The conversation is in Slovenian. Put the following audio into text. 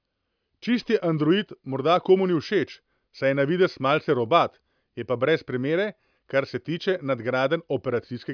Čisti android morda komu ni všeč, saj je na videz malce robat, je pa brez primere, kar se tiče nadgradenj operacijskega